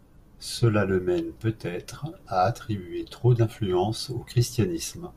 Cela le mène peut-être à attribuer trop d'influence au Christianisme.